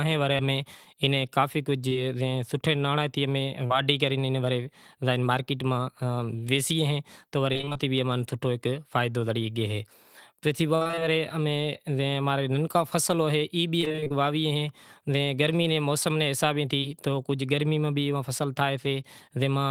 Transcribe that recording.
سوٹھے نانڑے تھیں امیں واڈھی کرے مارکیٹ میں ویسی ہیں تو وری ای ماتھے امیں سوٹھو ہیک فائدو زڑی گی ہیں، امار ننکا فصل ہوئیں ای بھی واوی ہیں گرمی رے حساب تھیں تو کجھ گرمی میں بھی فصل تھائیسے، جے ماں